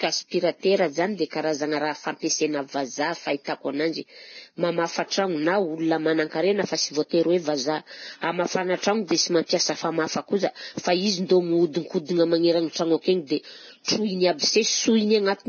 aspiratera zany dia karazagna raha fampiasaina vazaha fahitako ananjy, mamafa tragno, na olona manan-karena fa sy voatery hoe vazaha, hamafana tragno dia sy mampiasa famafa koza, fa izy ndô mihodikondigna magneran'ny tragno akegny dia trohiny aby se, sohiny agnatiny